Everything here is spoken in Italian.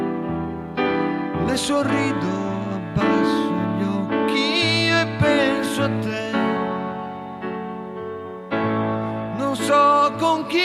te. Le sorrido